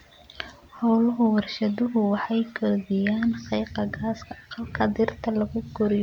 Hawlaha warshaduhu waxay kordhiyaan qiiqa gaaska aqalka dhirta lagu koriyo.